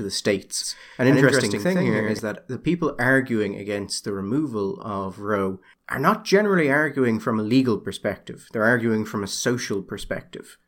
the states. An interesting thing here is that the people arguing against the removal of Roe are not generally arguing from a legal perspective, they're arguing from a social perspective